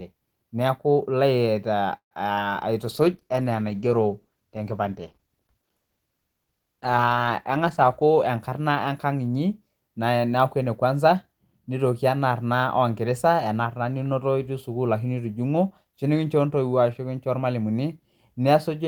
Neaku ilo aitusuj enaa enaigero te nkipande. Engas aaku enkarna enkang' inyi naaku ne kwansa, neitoki ana arna oongiresa, ana arna ninoto itii sukuul ashu nitujung'o ashu nikinchoo ntoiwo ashu nikinchoo ilmwalimuni, nesuji